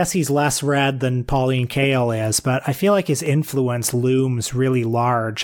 guess he's less read than Pauline Kael is, but I feel like his influence looms really large.